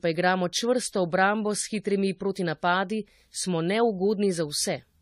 pa igramo čvrsto obrambo s hitrimi protinapadi, smo neugodni za vse.